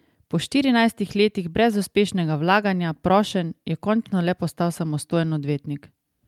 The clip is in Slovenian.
Po štirinajstih letih brezuspešnega vlaganja prošenj je končno le postal samostojen odvetnik.